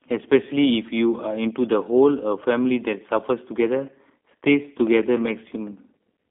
especially if you are into the whole of family that suffers together stays together maxim